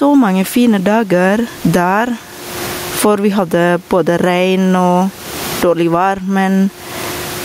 mange fine dager der, for vi hadde både regn og dårlig vær, men